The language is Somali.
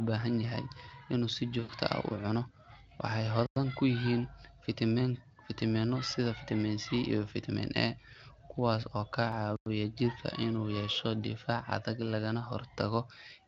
baahan yahay inuu si joogto ah u cuno. Waxay hodan ku yihiin fiitamiinno sida fitamiin C iyo fitamiin A kuwaas oo ka caawiya jirka inuu yeesho difaac adag lagana hortago